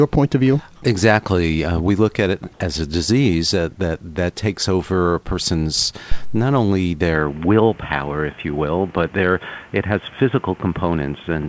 point of view? Exactly. Uh, we look at it as a disease that, that that takes over a person's not only their willpower, if you will, but their it has physical components and